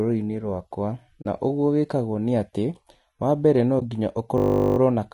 rũrĩrĩ-ini rwakwa. Na ũguo ũgĩkagwo nĩ atĩ, wa mbere no nginya ũkorwo na